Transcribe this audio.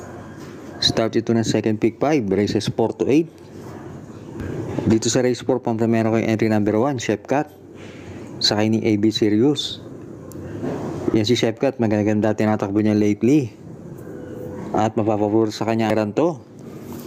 Start ito ng second pick 5, races 4 to 8. Dito sa race 4, pamplemero kay entry number 1, Chef Cat. Sakay ni AB Sirius. Yan si Chef Cat, magaganda tinatakbo niya lately. At mapapavor sa kanya karerang to.